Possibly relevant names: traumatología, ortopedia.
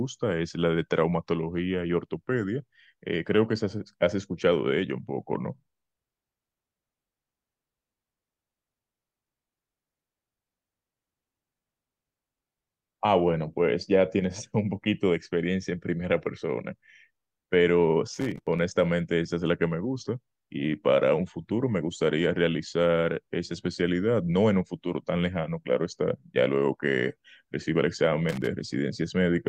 gusta es la de traumatología y ortopedia. Eh, creo que has, has escuchado de ello un poco, ¿no? Ah, bueno, pues ya tienes un poquito de experiencia en primera persona. Pero sí, honestamente esa es la que me gusta y para un futuro me gustaría realizar esa especialidad, no en un futuro tan lejano, claro está, ya luego que reciba el examen de residencias médicas